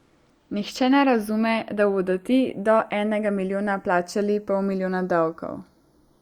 Nihče ne razume, da bodo ti do enega milijona plačali pol milijona davkov.